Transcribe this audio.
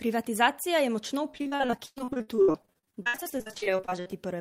Privatizacija je močno vplivala na kino kulturo, kdaj so se začele opažati prve